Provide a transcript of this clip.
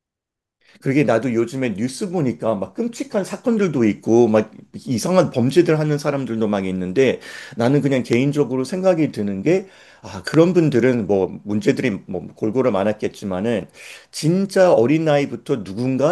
그게 나도 요즘에 뉴스 보니까 막 끔찍한 사건들도 있고 막 이상한 범죄들 하는 사람들도 막 있는데 나는 그냥 개인적으로 생각이 드는 게 아, 그런 분들은 뭐 문제들이 뭐 골고루 많았겠지만은 진짜 어린아이부터 누군가